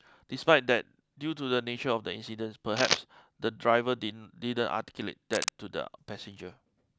despite that due to the nature of the incident perhaps the driver did didn't articulate that to the passenger